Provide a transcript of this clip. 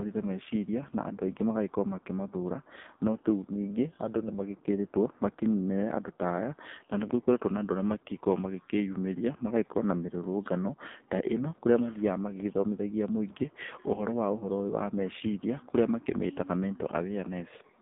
meciria na andũ aingĩ magagikorwo makĩmathũra, nyingĩ andũ nimagĩkirĩtwo makĩnyime andũ ta aya, na nigũkoretwo na andũ arĩa makĩkoo magĩkĩyumĩria magagĩkorwo na mĩrũrũngano ta ĩno kũrĩa mathiaga magĩgĩthomithagia mũingĩ ũhoro wa ũhoro ũyũ wa meciria kũria makĩmĩtaga mental awareness.